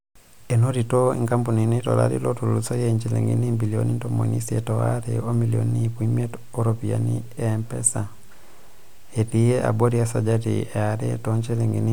Enotito enkampuni tolari lotulusoyia injilingini ibilioni ntomoni isiet o are o milioni iip omiet tooropiyiani e mpesa, etii abori esajati e are too njilingini